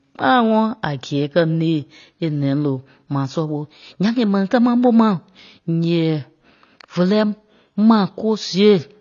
kpánaŋɔɔ a gɛɛ kɛ́ née e nɛloŋ maa sɔlɔ ɓô. Nyaŋ e mɛni támaa mó mai nyɛɛi fe lɛɛ mai koo sìɣe